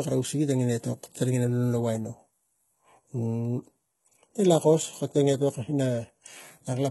e usigi ina etok ina tara non lavu aino. Ne lakos kak tang etok, nak lak